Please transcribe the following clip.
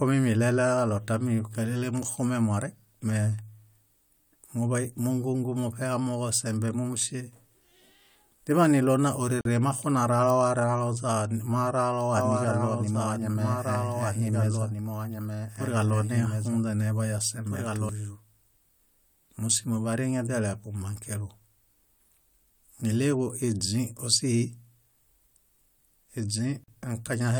ileleġaɭo tami kálele muxumemorek. Memuḃay múngungumuṗe amooġo sembe mómusie. Diḃaniɭo na órere maxunaralowaraźa maralowa niġaɭo nimowañamehimeźa purġaɭo nehaŋuźa neḃayasembe túĵur. Mósimo bariŋedele bumãkelus. Níɭeġu iźĩ ósihi. Iźĩ